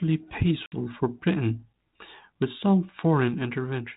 peaceful for Britain, with some foreign intervention.